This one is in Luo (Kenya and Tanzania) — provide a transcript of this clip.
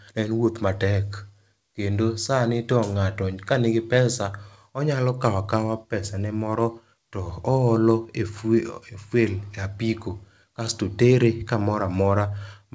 en wuoth matek. Kendo sani to ng.ato kani gi pesa onyalo kaw akawa pesanemoro to o olo e fuel e apiko asto tere kamoro amora